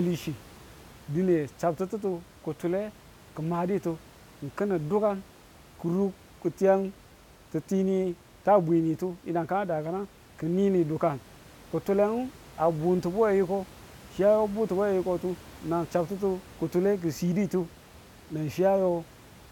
chi dine chabtitutu kutule ki maditu ki̱nin dukan ku wur ki̱tiyang tittini ta bwiyitu yinang kan a dakanang. ki̱ nini dukan. kutule a buntubuwe yiko chi ayo a buntunuwe yiko tu, nan chabtitu kutule ki̱ siditu. nan chi a yo